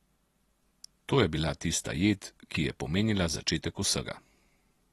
To je bila tista jed, ki je pomenila začetek vsega.